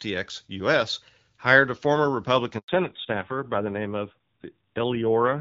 FTX US, hired a former Republican Senate staffer by the name of Eliora